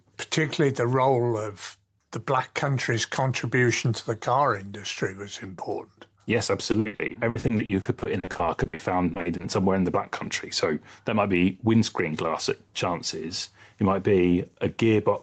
particularly the role of the Black Country's contribution to the car industry was important. Yes, absolutely. Everything that you could put in a car could be found made in somewhere in the Black Country. So, that might be windscreen glass at Chance's, it might be a gearbox